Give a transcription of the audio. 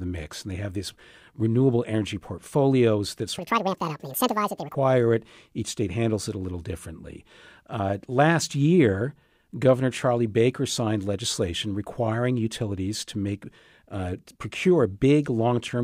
the mix. And they have these renewable energy portfolios that sort of try to ramp that up. They incentivize it, they require it. Each state handles it a little differently. Uh, last year, Governor Charlie Baker signed legislation requiring utilities to make uh, procure big long-term